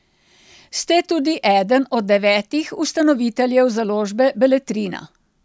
Ste tudi eden od devetih ustanoviteljev založbe Beletrina.